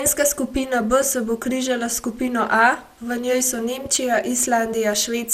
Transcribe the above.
skupina B se bo križala s skupino A, v njej so Nemčija, Islandija, Švedska